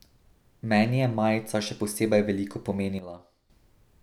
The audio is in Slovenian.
Meni je majica še posebej veliko pomenila.